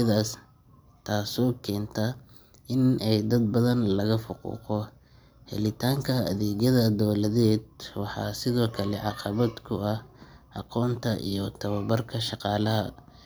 taasoo keenta in dad badan laga faquuqo helitaanka adeegyada dowladeed. Waxaa sidoo kale caqabad ku ah aqoonta iyo tababarka shaqaalaha